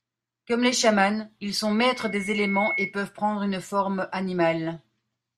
Comme les chamans, ils sont maîtres des éléments et peuvent prendre une forme animale.